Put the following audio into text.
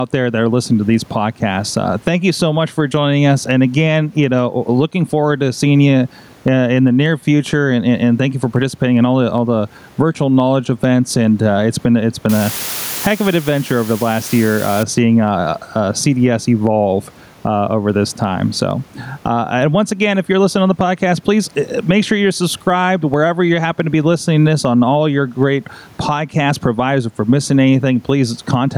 there that are listening to these podcasts. Uh, thank you so much for joining us. And again, you know, looking forward to seeing you uh, in the near future. And, and, and, thank you for participating in all the, all the virtual knowledge events. And uh, it's been it's been a heck of an adventure over the last year uh, seeing CDS evolve uh, over this time. So, uh, and once again, if you're listening on the podcast, please uh, make sure you're subscribed wherever you happen to be listening to this on all your great podcast providers. If we're missing anything, please contact